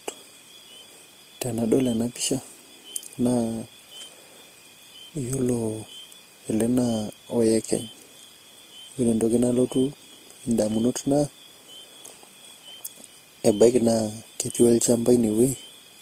tena pisha. naa iyiolo ele naa oyekenyi. iyioolo entoki nalotu damunot. naa ebaiki naa ketii olchampa ine wueji.